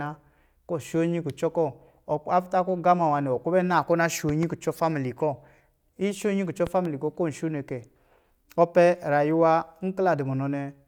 na. Kɔ̄ ɔ sho nnyi kucɔ kɔ̄, kɔ̄ ɔ gama nwá nɛ ɔ kpɛ na kɔ̄ ɔna sho nnyi kucɔ a kɔ̄ isho a nnyi kucɔ̄ kɔ̄ ɔn sho nɛ kɛ ɔpɛ rayuwa nkɔ̄ la dɔ̄ munɔ nɛ,